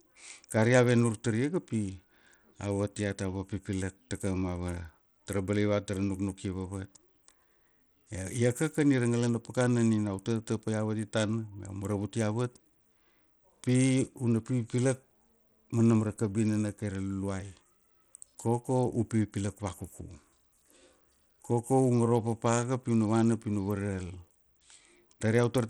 Kari ave nur tariaga pi avet iat ave pipilak ta kamava tara balai vavet tara nuknuki vevet, iakaka nina ra ngalana pakana nina iau tata paia aveti tana iau maravutiavet pi una pipilak manam ra kabinana kai ra luluai, koko u pipilak va kuku, koko u ngoro papa ga pi una vana pi una varal, dar, dar iau tar